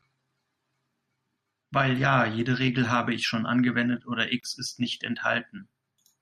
Weil, ja, jede Regel habe ich schon angewendet oder X ist nicht enthalten.